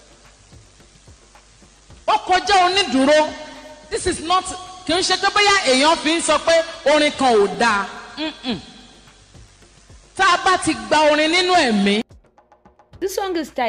ó kọjá onídùúró this is not kì í ṣe tó bóyá èèyàn fi ń sọ pé orin kan ò dáa tá a bá ti gba orin nínú ẹ̀mí. The song is